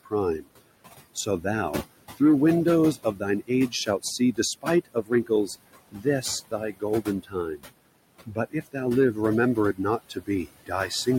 prime. So thou, through windows of thine age, shalt see, despite of wrinkles, this thy golden time. But if thou live remembered not to be, die single,